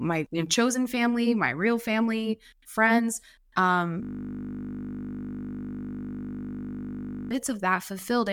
my chosen family, my real family, friends, um, bits of that fulfilled. It